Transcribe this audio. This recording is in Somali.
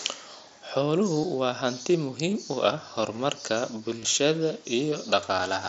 Xooluhu waa hanti muhiim u ah horumarka bulshada iyo dhaqaalaha.